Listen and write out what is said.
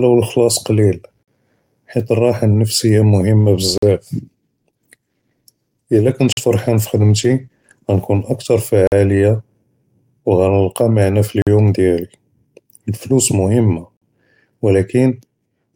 ولو אלחלוס קליל חית אלרוחה אלנפסיה מ’המה בזאף חית א-א קינט פרחן פי ח’דמתי כנכון אכתר פע’ליה וגנלקא מעני פי אליום דיאלי. אלפלוס מ’המה ואלקין